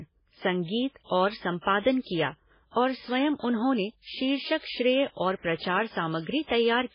संगीत और संपादन किया, और स्वयं उन्होंने शीर्षक श्रेय और प्रचार सामग्री तैयार